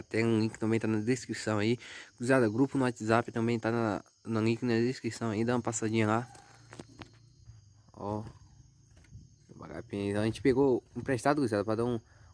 tela, o link também tá na descrição aí. Gurizada, grupo no WhatsApp também tá na, no link na descrição aí, dá uma passadinha lá. Ó, o vagabundo, a gente pegou emprestado, gurizada, pra dar um